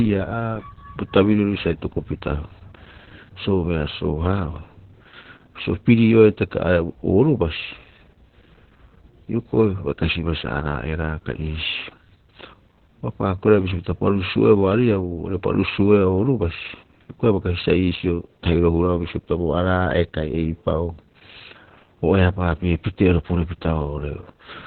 aa, bo tabirirori sa itokopapita soobeasoo- haa'ohe. Bisio pirii'oeaa hitaka oorubasi hioko'i a bai kasibaa sa araareraa kai iisio. A paakoraea bisio pita paruu'oea bo ariabu, are parsuu'oeaa oorubasi hioko'i abai kasibaa sa iisio tahiroro huraau bisio pita bo araa'e kai eipa'oo. O eapaa pi'epitee porepita oo'ore